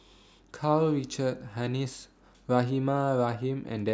Karl Richard Hanitsch Rahimah Rahim and